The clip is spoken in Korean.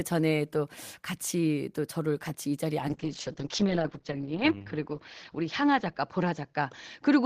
전에 또 같이 또 저를 같이 이 자리에 앉게 해주셨던 김혜나 국장님, 음. 그리고 우리 향아 작가, 보라 작가, 그리고